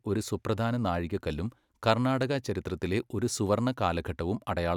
ഒരു സുപ്രധാന നാഴികക്കല്ലും കർണാടക ചരിത്രത്തിലെ ഒരു സുവർണ്ണ കാലഘട്ടവും